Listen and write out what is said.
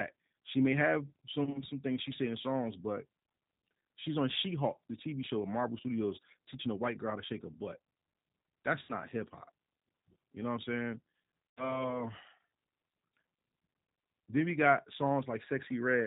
She may have some some things she say in songs, but she's on She-Hulk, the TV show of Marvel Studios, teaching a white girl how to shake a butt. That's not hip hop. You know what I'm saying? Uh, then we got songs like Sexy Red,